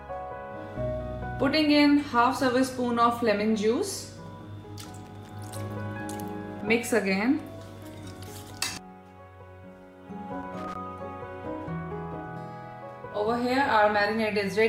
Putting in half tablespoon of lemon juice. Mix again. Over here our marinade is